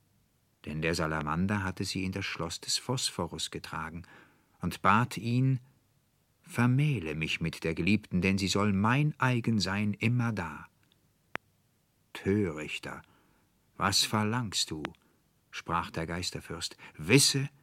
Denn der Salamander hatte sie in das Schloss des Phosphorus getragen und bat ihn, vermähle mich mit der Geliebten, denn sie soll mein eigen sein immer da. Törichter, was verlangst du? sprach der Geisterfürst, wisse,